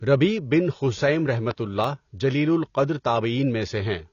ربیع بن خُثَیمؒ جلیلُ القدر تابعین میں سے ہیں۔